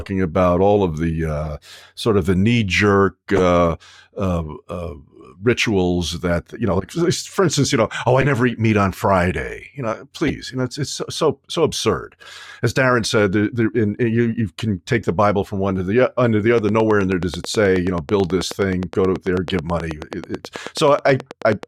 about all of the uh, sort of the knee jerk uh, rituals that you know like for instance you know oh i never eat meat on friday you know please you know it's, it's so so, so absurd as darren said the, the, in, in, you, you can take the bible from one to the uh, under the other nowhere in there does it say you know build this thing go to there give money it, it, so I, I